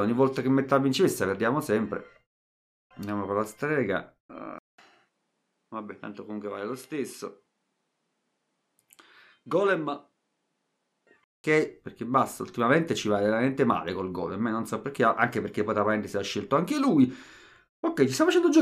ogni volta che metto la principessa perdiamo sempre. Andiamo con la strega. Ah, vabbè, tanto comunque vale lo stesso. Golem ok? Perché basta, ultimamente ci va veramente male col gol, a me non so perché, anche perché poi tra si è scelto anche lui. Ok, ci stiamo facendo